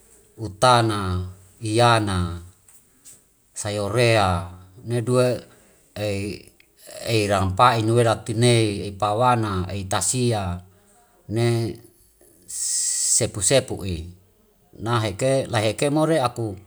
hutana iyana sayorea ne due ei rampa inuela tinei ei pawana ei tasia ne sepu sepu'i. Na heke la heke more aku